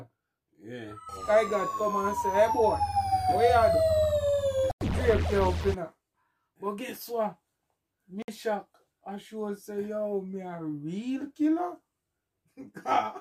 Yeah. Sky God come and say, hey boy, where you do? Take care of But guess what? Meshak I sure say, yo, me a real killer? God,